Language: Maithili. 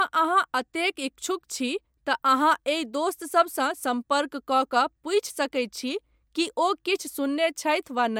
अहाँ एतेक इच्छुक छी तँ अहाँ एहि दोस्त सभसँ सम्पर्क कऽ कऽ पूछि सकैत छी कि ओ किछु सुनने छथि वा